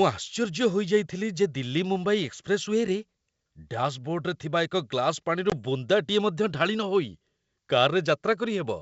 ମୁଁ ଆଶ୍ଚର୍ଯ୍ୟ ହୋଇଯାଇଥିଲି ଯେ ଦିଲ୍ଲୀ ମୁମ୍ବାଇ ଏକ୍ସପ୍ରେସ୍‌ୱେରେ, ଡ୍ୟାସ୍‌ବୋର୍ଡରେ ଥିବା ଏକ ଗ୍ଲାସ୍ ପାଣିରୁ ବୁନ୍ଦାଟିଏ ମଧ୍ୟ ଢାଳି ନହୋଇ, କାର୍‌ରେ ଯାତ୍ରା କରିହେବ।